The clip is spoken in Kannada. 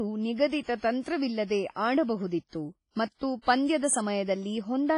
ನಿಗದಿತ ತಂತ್ರವಿಲ್ಲದೇ ಆಡಬಹುದಿತ್ತು ಮತ್ತು ಪಂದ್ಯದ ಸಮಯದಲ್ಲಿ